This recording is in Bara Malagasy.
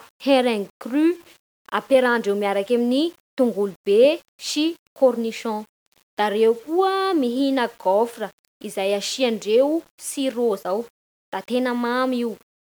herengue crue ampiarahandreo miaraky amin'ny tongolo be sy cornichon. Da ireo koa mihina gôfra izay asiandreo sirô izao da tena mamy io.